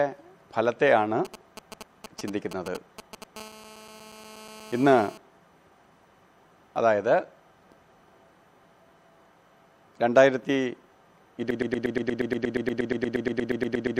ഫലത്തെയാണ് ചിന്തിക്കുന്നത് ഇന്ന് അതായത് രണ്ടായിരത്തി